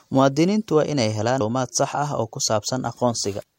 Muwaadiniintu waa inay helaan macluumaad sax ah oo ku saabsan aqoonsiga.